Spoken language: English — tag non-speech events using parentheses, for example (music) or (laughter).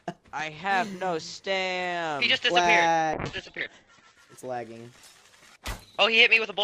(laughs) I have no stamina. He just disappeared. Lag. He just disappeared. It's lagging. Oh, he hit me with a